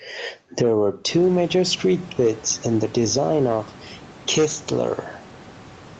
There were two major street widths in the design of Kistler.